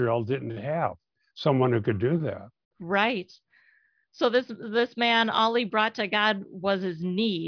didn't have someone who could do that. Right. So this this man all he brought to God was his need,